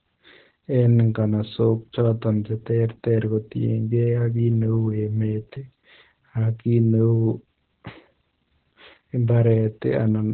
en nganasok choton Che terter kotienge ak kit neu emet ak kit neu mbaret anan